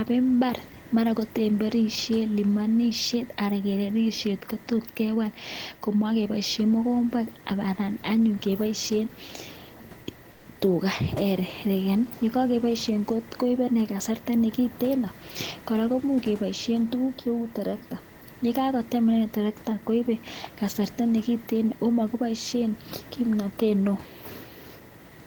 ap imbar mara ko semberisheet ,kalimanusheeet komuuch kepaisheen tractaaaaaa amun maibee betusheek chechang kepaisheen tractor